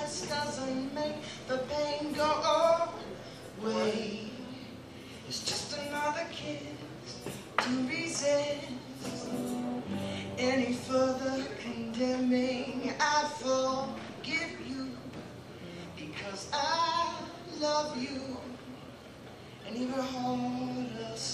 doesn't make the pain go away. It's just another kiss to resist any further condemning. I forgive you because I love you and even harder